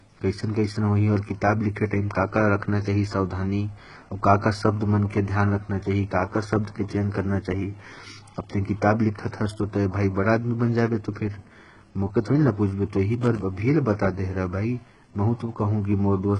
दोस्त